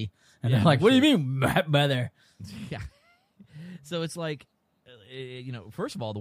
and yeah, they're like, "What sure. do you mean nap weather?" Yeah. so it's like Eh, you know, first of all, the